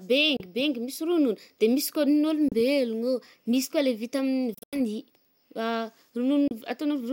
bengy, bengy misy ronono, misy koà amin’olombelogno. Misy koà le vita amin’ vanille. ronono v-ataogn’olo